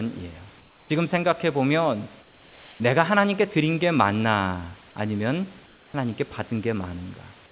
전이에요. 지금 생각해 보면 내가 하나님께 드린 게 맞나 아니면 하나님께 받은 게 많은가